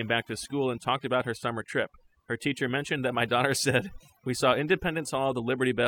back to school and talked about her summer trip. Her teacher mentioned that my daughter said, We saw Independence Hall, the Liberty